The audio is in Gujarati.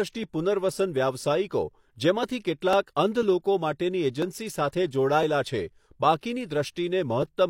દ્રષ્ટિ પુનર્વસન વ્યાવસાયિકો, જેમાંથી કેટલાક અંધ લોકો માટેની એજન્સી સાથે જોડાયેલા છે, બાકીની દ્રષ્ટિને મહત્તમ